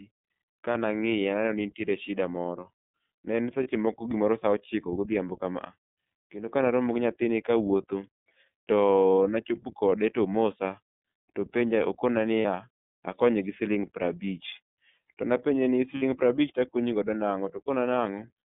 ka nang'ie naneno ni nentiere shida moro ne seche moko saa ochiko godhiambo kama a kendo ka naromo gi nyathini kawuotho to nachopo kode tomosa topenja tokona ni a konye gi siling' prabich tapenje ni siling' prabich takonyigo nang'o to kona nang'o